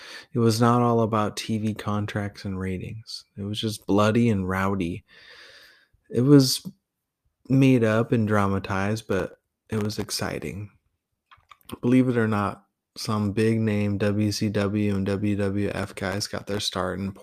It was not all about TV contracts and ratings. It was just bloody and rowdy. It was made up and dramatized, but it was exciting believe it or not, some big name WCW and WWF guys got their start in